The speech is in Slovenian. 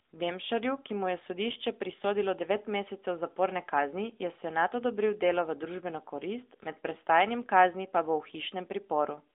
Demšarju, ki mu je sodišče prisodilo devet mesecev zaporne kazni, je senat odobril delo v družbeno korist, med prestajanjem kazni pa bo v hišnem priporu.